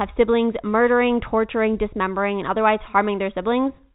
have siblings murdering, torturing, dismembering, and otherwise harming their siblings?